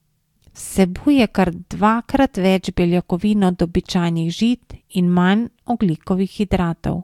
Vsebuje kar dvakrat več beljakovin od običajnih žit in manj ogljikovih hidratov.